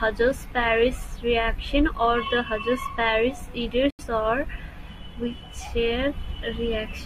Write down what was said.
Hajos-Parrish reaction or the Hajos-Parrish-Eder-Sauer-Wiechert reaction.